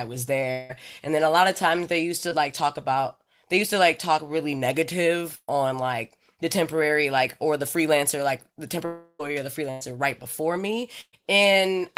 was there. And then a lot of times they used to like talk about, they used to like talk really negative on like, the temporary like or the freelancer like the temporary employee or the freelancer right before me and